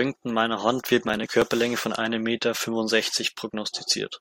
Röntgen meiner Hand wird mir eine Körperlänge von einem Meter fünfundsechzig prognostiziert.